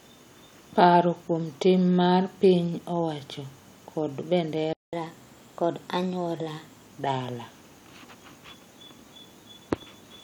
Paro kuom tim mar piny owacho kod bendera kod anyuola dala.